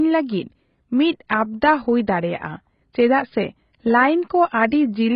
ᱞᱟᱹᱜᱤᱫ ᱢᱤᱫ ᱟᱯᱫᱟ ᱦᱩᱭ ᱫᱟᱲᱮᱭᱟᱜᱼᱟ, ᱪᱮᱫᱟᱜ ᱥᱮ ᱞᱟᱹᱭᱤᱱ ᱠᱚ ᱟᱹᱰᱤ ᱡᱤᱞᱤᱧ